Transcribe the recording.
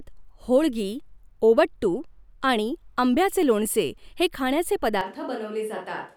होळगी, ओबट्टू आणि आंब्याचे लोणचे हे खाण्याचे पदार्थ बनवले जातात.